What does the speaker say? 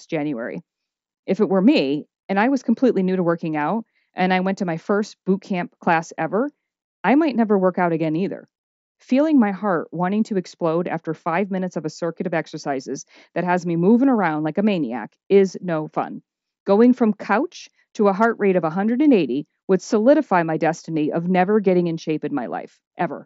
January. If it were me, and I was completely new to working out, and I went to my first boot camp class ever, I might never work out again either. Feeling my heart wanting to explode after five minutes of a circuit of exercises that has me moving around like a maniac is no fun. Going from couch to a heart rate of 180 would solidify my destiny of never getting in shape in my life, ever.